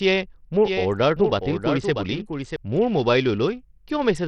মোৰ অৰ্ডাৰটো বাতিল কৰিছে বুলি মোৰ মোবাইললৈ কিয় মেছেজ